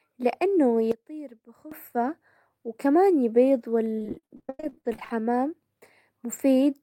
لانه يطير بخفةـ وكمان يبيض، والبيض الحمام مفيد